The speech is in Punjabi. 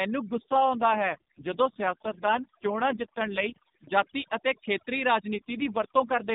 ਮੈਨੂੰ ਗੁੱਸਾ ਆਉਂਦਾ ਹੈ ਜਦੋਂ ਸਿਆਸਤਦਾਨ ਚੋਣਾਂ ਜਿੱਤਣ ਲਈ ਜਾਤੀ ਅਤੇ ਖੇਤਰੀ ਰਾਜਨੀਤੀ ਦੀ ਵਰਤੋਂ ਕਰਦੇ